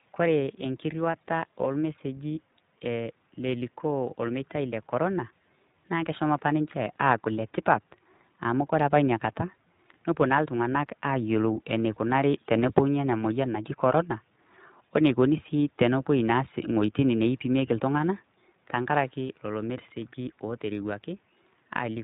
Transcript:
Ore enkirwata ormeseji elikino le corona naa eshomo ninche aku le tipat, ore na inakata nepuo na ltunganak ayiolou enikunari ina moyian naji corona o enikuni sii pepuo ineweuji naipimieki ltunganak tenkaraki lolobmeseji oterewuaki alikio